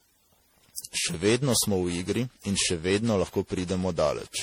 Še vedno smo v igri in še vedno lahko pridemo daleč.